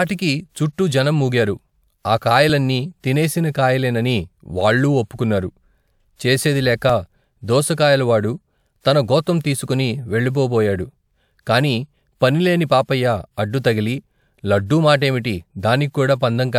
ఈపాటికి, చుట్టూ జనం మూగారు, ఆ కాయలన్నీ, తినేసిన కాయలేనని, వాళ్ళూ ఒప్పుకున్నారు, చేసేదిలేక, దోసకాయల వాడు, తన గోతం తీసుకుని వెళ్ళిపోబోయాడు, కాని, పనిలేని పాపయ్య, అడ్డు తగిలి, లడ్డూ మాటేమిటి, దానిక్కూడా పందెం